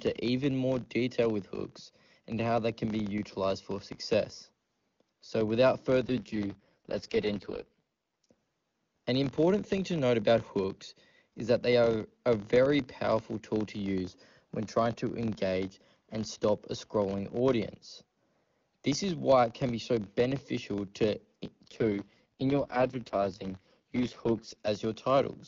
into even more detail with hooks and how they can be utilized for success. So, without further ado, let's get into it. An important thing to note about hooks is that they are a very powerful tool to use when trying to engage and stop a scrolling audience. This is why it can be so beneficial to, to in your advertising, use hooks as your titles.